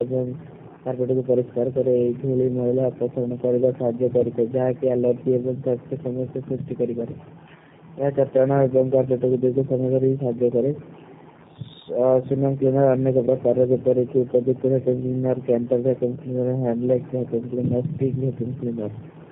ଭୀ ଜାନା ପଡୀ ଜୀଵା।